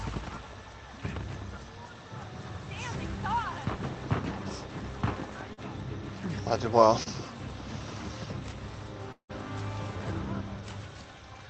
well.